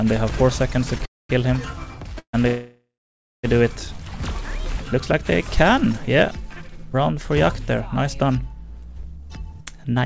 and they have 4 seconds to kill him. Can they do it? Looks like they can, yeah. Round for Jack there, nice done.